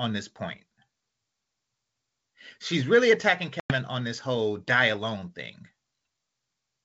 on this point. She's really attacking Kevin on this whole die alone thing.